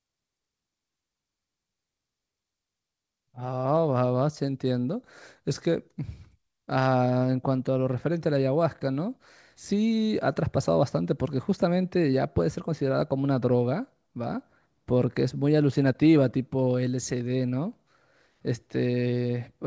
Ah, va, va, sí entiendo. Es que Ah, en cuanto a lo referente a la ayahuasca, ¿no? Sí ha traspasado bastante porque justamente ya puede ser considerada como una droga, ¿va? Porque es muy alucinativa, tipo LSD, ¿no? Este, o